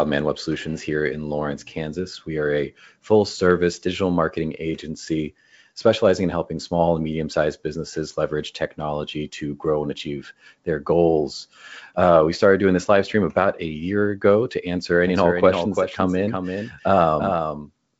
Wildman Web Solutions here in Lawrence, Kansas. We are a full-service digital marketing agency specializing in helping small and medium-sized businesses leverage technology to grow and achieve their goals. Uh, we started doing this live stream about a year ago to answer any and all questions that come in. Um,